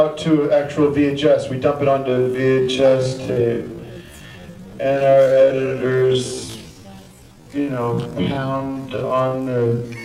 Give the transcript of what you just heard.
out to actual VHS. We dump it onto VHS tape, and our editors you know, pound on the